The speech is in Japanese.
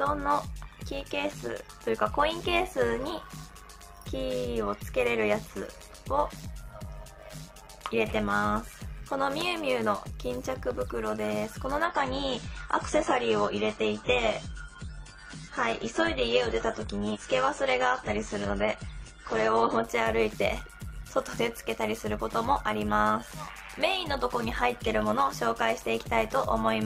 トンのキーケースというかコインケースにキーをつけれるやつを入れてますこのみゆみゆの巾着袋ですこの中にアクセサリーを入れていてはい急いで家を出た時につけ忘れがあったりするのでこれを持ち歩いて外でつけたりすることもありますメインのとこに入ってるものを紹介していきたいと思い